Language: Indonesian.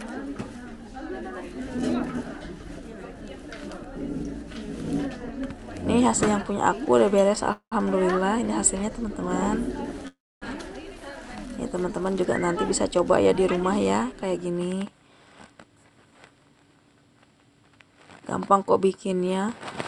ini hasil yang punya aku udah beres alhamdulillah ini hasilnya teman-teman ya teman-teman juga nanti bisa coba ya di rumah ya kayak gini gampang kok bikinnya